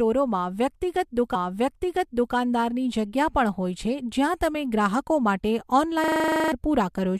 સ્ટોરોમાં વ્યક્તિગત દુકાનદારની જગ્યા પણ હોય છે જ્યાં તમે ગ્રાહકો માટે ઑનલાઇન ઑર્ડર પૂરા કરો